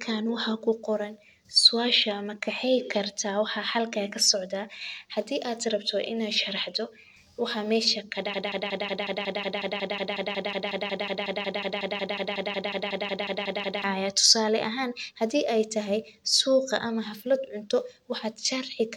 waxaa ku qoran suasha ma qeexi kartaa waxa halkan kasocdo, hadii aad rabto in aad sharaxdo waxa mesha kadacayaa, kadacaya, tusale ahan hadii ee tahay suuqa ama xaflaad cunto, waxaa sharxi